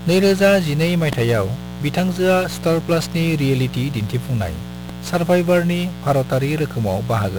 2012 माइथायाव, बिथांजोआ स्टार प्लसनि रियलिटी दिन्थिफुंनाय सर्वाइवरनि भारतारि रोखोमाव बाहागो